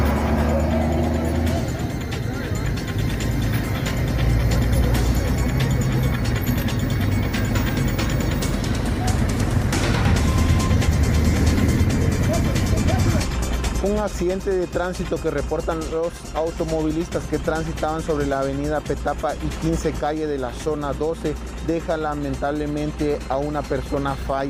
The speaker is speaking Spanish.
un accidente de tránsito que reportan los automovilistas que transitaban sobre la avenida Petapa y 15 calle de la zona 12 deja lamentablemente a una persona